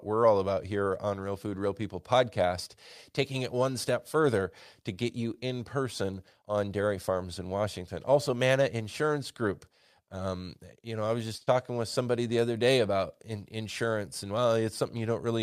we're all about here on Real Food, Real People podcast, taking it one step further to get you in person on dairy farms in Washington. Also, Mana Insurance Group. Um, you know, I was just talking with somebody the other day about in, insurance, and well, it's something you don't really